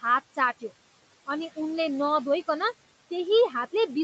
हात चाट्यो अनि उनले नधोइनकन त्यही हातले